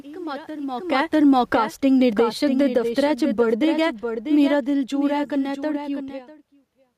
एह् मेरा इकमात्तर मौका ऐ, कास्टिंग निर्देशक दे दफतरै च बड़दे गै मेरा दिल जोरै कन्नै धड़की उट्ठेआ।